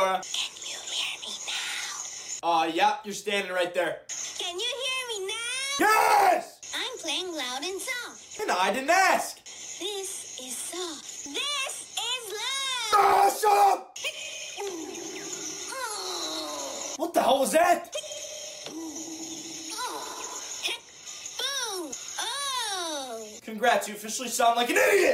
Dora. Can you hear me now? Aw, yep, yeah, you're standing right there. Can you hear me now? Yes! I'm playing loud and soft. And I didn't ask. This is soft. This is loud! shut up! Oh. What the hell was that? Congrats, you officially sound like an idiot!